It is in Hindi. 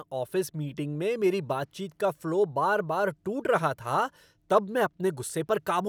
ऑफ़िस मीटिंग में मेरी बातचीत का फ़्लो बार बार टूट रहा था तब मैं अपने गुस्से पर काबू